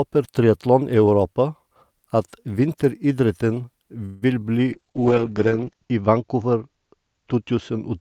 håper triatlon-Europa at vinteridretten bli OL-gren i Vancouver 2010.